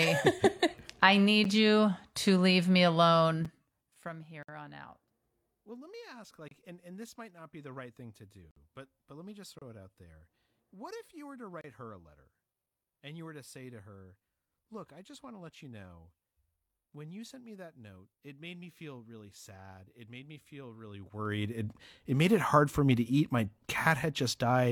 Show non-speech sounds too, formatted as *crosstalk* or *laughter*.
*laughs* i need you to leave me alone from here on out well let me ask like and, and this might not be the right thing to do but but let me just throw it out there what if you were to write her a letter and you were to say to her, Look, I just want to let you know when you sent me that note, it made me feel really sad. It made me feel really worried. It, it made it hard for me to eat. My cat had just died,